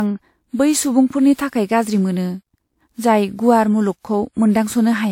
आं बै सुबुंफोरनि थाखाय गाज्रि मोनो, जाय गुवार मुलुगखौ मोनदांस'नो हाया।